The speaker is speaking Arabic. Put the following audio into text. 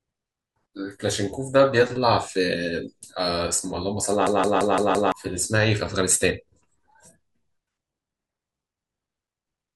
الكلاشينكوف ده بيطلع في آه اسمه اللهم صل على في اللي اسمها ايه في افغانستان